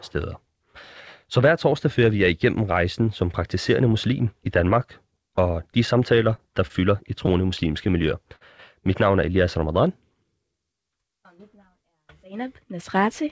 steder. Så hver torsdag fører vi jer igennem rejsen som praktiserende muslim i Danmark og de samtaler, der fylder i troende muslimske miljøer. Mit navn er Elias Ramadan. Og mit navn er Zainab Nasrati,